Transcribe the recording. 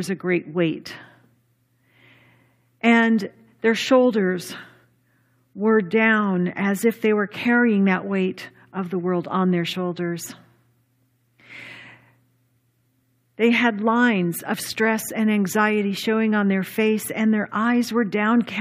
was a great weight, and their shoulders were down as if they were carrying that weight of the world on their shoulders. They had lines of stress and anxiety showing on their face, and their eyes were downcast